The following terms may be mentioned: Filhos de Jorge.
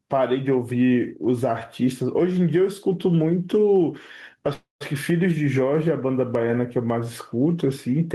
parei de ouvir os artistas. Hoje em dia eu escuto muito, acho que Filhos de Jorge, é a banda baiana que eu mais escuto, assim.